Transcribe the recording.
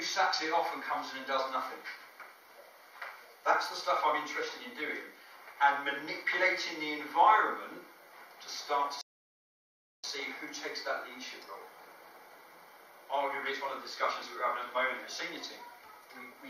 sacks it off and comes in and does nothing? That's the stuff I'm interested in doing. And manipulating the environment to start to see who takes that leadership role. Arguably, it's one of the discussions we're having at the moment in the senior team. We, we